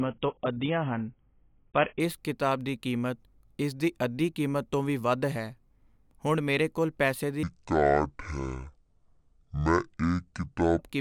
ਤੋਂ ਅੱਧੀਆਂ ਹਨ ਪਰ ਇਸ ਕਿਤਾਬ ਦੀ ਕੀਮਤ ਇਸ ਦੀ ਅੱਧੀ ਕੀਮਤ ਤੋਂ ਵੀ ਵੱਧ ਹੈ। ਹੁਣ ਮੇਰੇ ਕੋਲ ਪੈਸੇ ਦੀ ਘਾਟ ਹੈ, ਮੈਂ ਇਹ ਕਿਤਾਬ